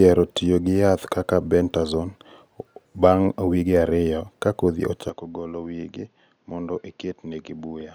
yiero tiyo gi yath kaka bentazone bang wige ariyo ka kodhi ochako golo wigi mondo ikedne buya.